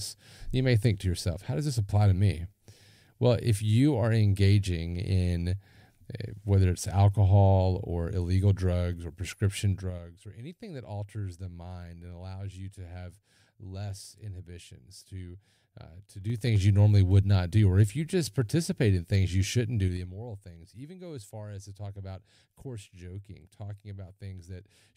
You may think to yourself, how does this apply to me? Well, if you are engaging in Eh, whether it's alcohol or illegal drugs or prescription drugs or anything that alters the mind and allows you to have less inhibitions to uh, to do things you normally would not do or if you just participate in things you shouldn't do the immoral things even go as far as to talk about coarse joking talking about things that